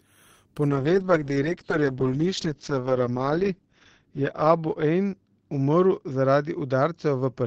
Po navedbah direktorja bolnišnice v Ramali je Abu Ejn umrl zaradi udarcev v